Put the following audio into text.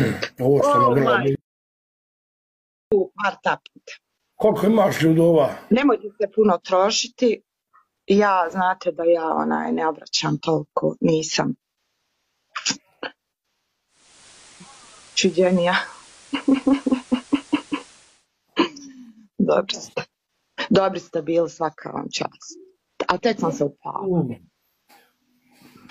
Ovo što je bilo... Par Koliko imaš ljudova? Nemojte se puno trošiti. Ja, znate da ja onaj, ne obraćam toliko, nisam. Čuđenija. Dobri ste. Dobri ste bili svaka vam čast. A tek sam se upala.